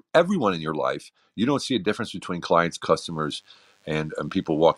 everyone in your life, you don't see a difference between clients, customers, and, and people walking